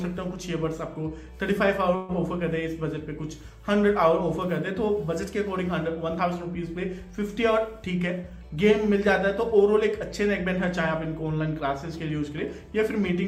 सकता हूँ कुछ ईयरबड्स आपको 35 आवर ऑफर करते हैं इस बजट पे कुछ 100 आवर ऑफर करते हैं तो बजट के according hundred one thousand rupees पे फिफ्टी आवर ठीक है गेम मिल जाता है तो ओवरऑल एक अच्छे नेकबैंड है चाहे आप इनको ऑनलाइन क्लासेस के लिए यूज करें या फिर मीटिंग